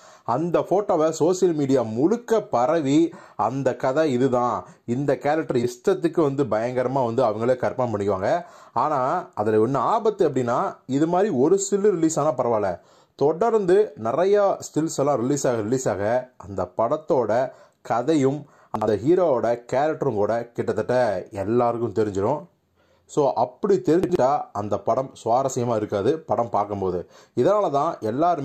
அந்த ஃபோட்டோவை social media முழுக்க பரவி அந்த கதை இதுதான் இந்த கேரக்டர் இஷ்டத்துக்கு வந்து பயங்கரமாக வந்து அவங்களே கற்பனை பண்ணிக்குவாங்க ஆனால் அதில் ஒன்று ஆபத்து அப்படின்னா இது மாதிரி ஒரு சில்லு ரிலீஸ் ஆனால் பரவாயில்ல தொடர்ந்து நிறையா ஸ்டில்ஸ் எல்லாம் ரிலீஸ் ஆக ரிலீஸ் ஆக அந்த படத்தோட கதையும் அந்த ஹீரோவோட கேரக்டரும் கூட கிட்டத்தட்ட எல்லாருக்கும் தெரிஞ்சிடும் ஸோ அப்படி தெரிஞ்சிட்டா அந்த படம் சுவாரஸ்யமாக இருக்காது படம் பார்க்கும்போது இதனால தான் எல்லாருமே